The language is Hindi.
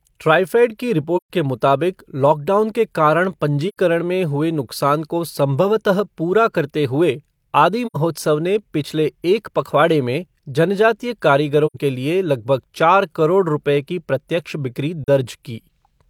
ट्राईफेड की रिपोर्ट के मुताबिक लॉकडाउन के कारण पंजीकरण में हुए नुकसान को संभवतः पूरा करते हुए आदि महोत्सव ने पिछले एक पखवाड़े में जनजातीय कारीगरों के लिए लगभग चार करोड़ रुपये की प्रत्यक्ष बिक्री दर्ज की।